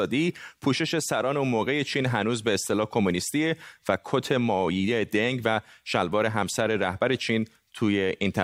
پوشش سران و موقع چین هنوز به اصطلاح کمونیستی و کت مایی دنگ و شلوار همسر رهبر چین توی این